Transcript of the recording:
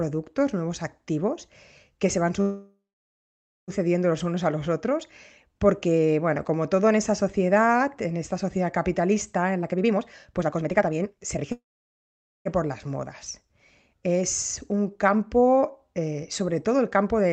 productos, nuevos activos que se van sucediendo los unos a los otros, porque, bueno, como todo en esa sociedad, en esta sociedad capitalista en la que vivimos, pues la cosmética también se rige por las modas. Es un campo, eh, sobre todo el campo del